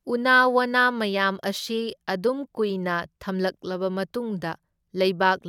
ꯎꯅꯥ ꯋꯥꯅꯥ ꯃꯌꯥꯝ ꯑꯁꯤ ꯑꯗꯨꯝ ꯀꯨꯏꯅ ꯊꯝꯂꯛꯂꯕ ꯃꯇꯨꯡꯗ ꯂꯩꯕꯥꯛ